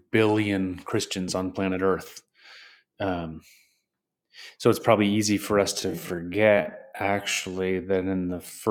billion Christians on planet Earth. Um, so it's probably easy for us to forget, actually, that in the